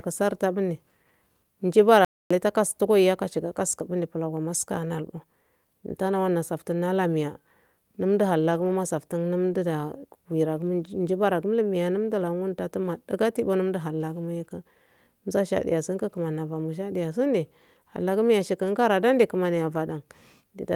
kusarta bune njibara haahale takastugoye yakashika kastig maskanallo tana wuna saftun wananliya numdu halla nu saftun numduda wiragu njibana gumnu ndatum mufasha deyaso kumani afomo shadeyasonde halkgumne miyashi kumani a fadan